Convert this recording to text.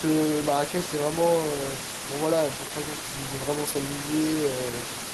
que Marrakech, c'est vraiment, euh, bon, voilà, pour quelqu'un qui veut vraiment s'amuser, euh,